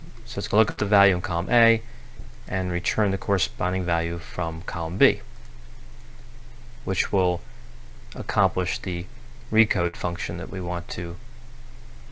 so it's going to look up the value in column A and return the corresponding value from column B which will accomplish the recode function that we want to